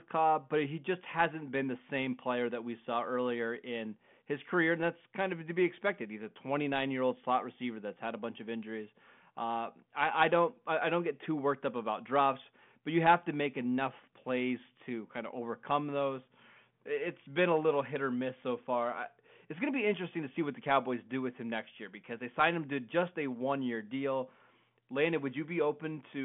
Cobb, but he just hasn't been the same player that we saw earlier in his career, and that's kind of to be expected. He's a 29 year old slot receiver that's had a bunch of injuries. Uh, I, I, don't I, I don't get too worked up about drops, but you have to make enough plays to kind of overcome those. It's been a little hit or miss so far. I, it's going to be interesting to see what the Cowboys do with him next year because they signed him to just a one year deal. Landon, would you be open to